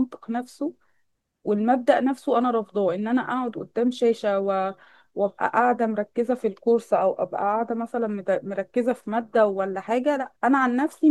المنطق نفسه والمبدأ نفسه انا رافضاه ان انا اقعد قدام شاشة و... وابقى قاعدة مركزة في الكورس او ابقى قاعدة مثلا مد- مركزة في مادة ولا حاجة لا انا عن نفسي